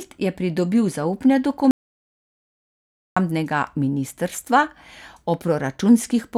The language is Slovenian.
je pridobil zaupne dokumente obrambnega ministrstva o proračunskih